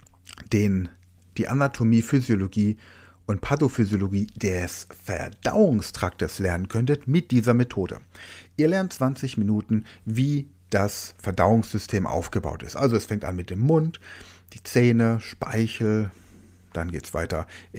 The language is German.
den, die Anatomie, Physiologie und Pathophysiologie des Verdauungstraktes lernen könntet mit dieser Methode. Ihr lernt 20 Minuten, wie das Verdauungssystem aufgebaut ist. Also es fängt an mit dem Mund, die Zähne, Speichel, dann geht es weiter